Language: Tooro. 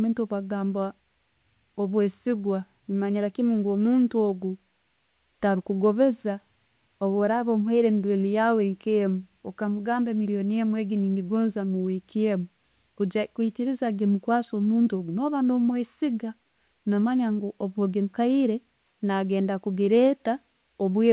omuntu bwagamba obwesigwa, manyiira kimu ngu omuntu ogwo tarikugobeza, bworaba omuhaire millioni yaawe nkwemu, okamugamba millioni yange egyo nengigoonza omuweeki emu, kwijja kwikiriza gimukwasa omuntu ogwo no'ba no'mwesiga, namanya ngu ogimuhaire, nagya gileeta obwire